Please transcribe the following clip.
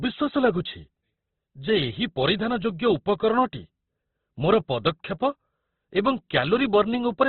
ଅବିଶ୍ୱାସ ଲାଗୁଛି, ଯେ ଏହି ପରିଧାନଯୋଗ୍ୟ ଉପକରଣଟି ମୋର ପଦକ୍ଷେପ ଏବଂ କ୍ୟାଲୋରି ବର୍ନିଂ ଉପରେ